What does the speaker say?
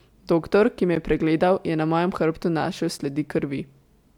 Doktor, ki me je pregledal, je na mojem hrbtu našel sledi krvi.